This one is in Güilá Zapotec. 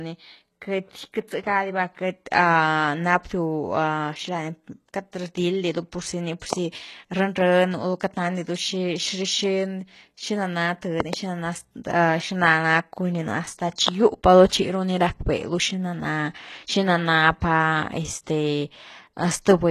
lani, queity-queity zega di va, queity napdiu zilani, queity rdil di du purzy breni-breni nú du queity nandidu xi, xi-xina na th ni, xina na zth, xina na, hasta chi giu padu chi ni rack’ve xina na, xina napa este sth